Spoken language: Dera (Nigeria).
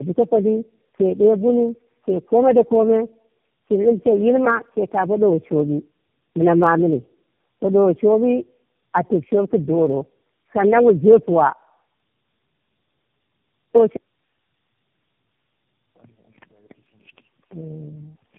dushe pondi she ɗe buni she komida komi shire dɨm she yilma she ta bo ɗowe shoɓi, mɨna mamini, bo ɗoɓe shoɓi a tue shoɓi gin duworo, sannan wun de puna